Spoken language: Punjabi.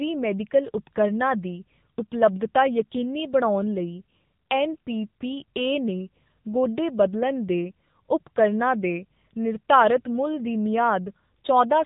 ਮੈਡੀਕਲ ਉਪਕਰਨਾਂ ਦੀ ਉਪਲੱਭਧਤਾ ਯਕੀਨੀ ਬਣਾਉਣ ਲਈ ਐਨਪੀਪੀਏ ਨੇ ਗੋਡੇ ਬਦਲਣ ਦੇ ਉਪਕਰਨਾਂ ਦੇ ਨਿਰਧਾਰਤ ਮੁੱਲ ਦੀ ਮਿਆਦ ਚੌਦਾਂ